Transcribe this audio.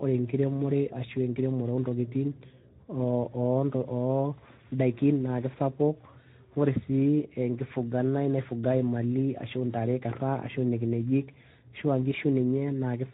ore enkiremore ashu enkiremore ontokitin, ondaikin naa kisapuk ore sii enkifuganae naifugae imali ashu intare ekerra ashu ine kinejik ashua nkishu ninye naa